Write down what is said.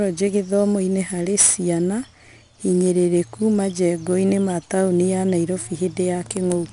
gĩthomo-inĩ harĩ ciana hinyĩrĩrĩku majengoinĩ ma taũni ya Nairobi hĩndĩ ya kĩng'ũki.